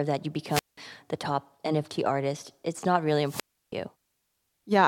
that you become the top NFT artist, it's not really you. Yeah,